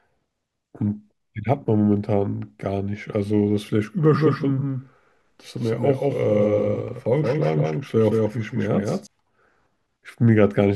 und den hat man momentan gar nicht. Also, dass vielleicht Überstunden Das hat mir auch äh, vorgeschlagen. Ich glaube, es war ja auch Friedrich Merz. Ich bin mir gerade gar nicht